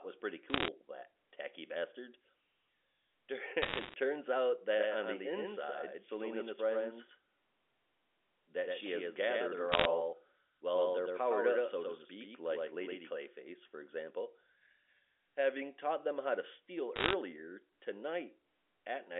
was pretty cool, that tacky bastard. Turns out that on the inside, Selena's friends that she has gathered are all, well, they're powered up, so to speak, like Lady Clayface, for example. Having taught them how to steal earlier, tonight at